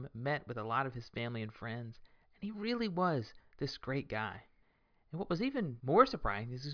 met with a lot of his family and friends, and he really was this great guy. And what was even more surprising is